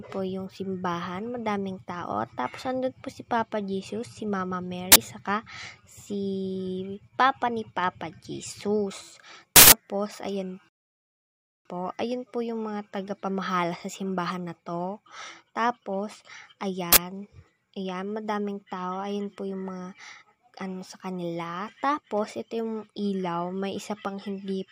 po yung simbahan. Madaming tao. Tapos, andun po si Papa Jesus, si Mama Mary, saka si Papa ni Papa Jesus. Tapos, ayun po. Ayun po yung mga tagapamahala sa simbahan na to. Tapos, ayan. Ayan, madaming tao. Ayan po yung mga ano sa kanila. Tapos, ito yung ilaw. May isa pang hindi